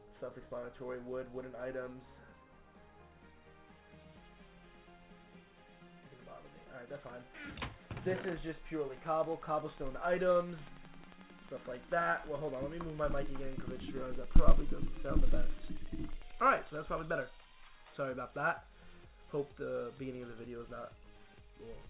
self-explanatory. Wood, wooden items. gonna bother me. Alright, that's fine. This is just purely cobble, cobblestone items, stuff like that. Well, hold on, let me move my mic again because I just realized that probably doesn't sound the best. Alright, so that's probably better. Sorry about that. Hope the beginning of the video is not, well,